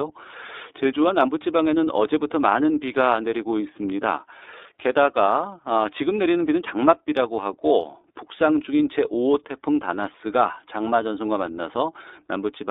제주와 남부지방에는 어제부터 많은 비가 내리고 있습니다. 게다가 아, 지금 내리는 비는 장맛비라고 하고 북상 중인 제5호 태풍 다나스가 장마 전선과 만나서 남부지방에